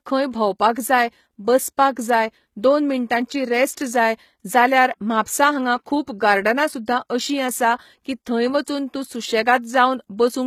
खंय भोंवपाक जाय, बसपाक जाय, दोन मिनटांची रेस्ट जाय जाल्यार म्हापसा हांगा खूब गार्डना सुद्दा अशीं आसा की थंय वचून तूं सूशेगाद जावन बसूंक